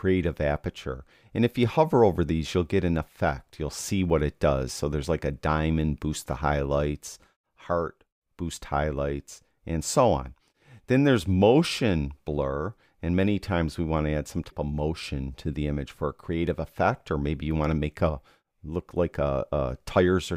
creative aperture. And if you hover over these, you'll get an effect. You'll see what it does. So there's like a diamond boost the highlights, heart boost highlights, and so on. Then there's motion blur. And many times we want to add some type of motion to the image for a creative effect, or maybe you want to make a look like a, a tires are